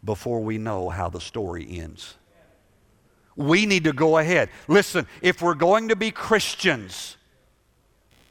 before we know how the story ends. We need to go ahead. Listen, if we're going to be Christians,